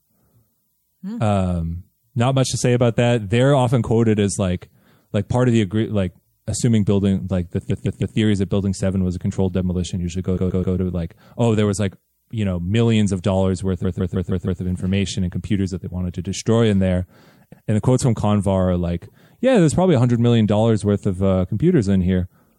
Mm. Um, not much to say about that. They're often quoted as like like part of the agree like assuming building like the theories that building seven was a controlled demolition you should go to like oh there was like you know millions of dollars worth of information and computers that they wanted to destroy in there and the quotes from convar are like yeah there's probably 100 million dollars worth of uh, computers in here